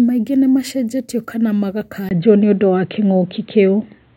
maingĩ nĩmacenjetio kana magakanjwo nĩũndũ wa kĩng'ũki kĩu